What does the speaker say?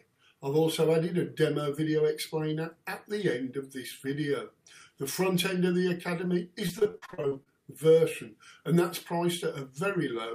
I've also added a demo video explainer at the end of this video. The front end of the Academy is the Pro version and that's priced at a very low